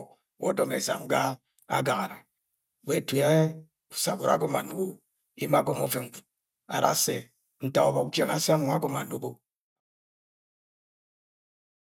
wa ọdọm ẹzam ga agagara. Wa ẹtuẹ usagọrọ agọmọ anugo. Emo agọmọ ọvẹn gwud ara assẹ ntak ọbọk jẹng ashi agọmọ anọbọ. Agọmọ ọbọk isẹ ja anobo abọni